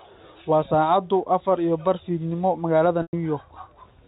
Waa saacadu afar iyo bar fiidnimo magaalada New York.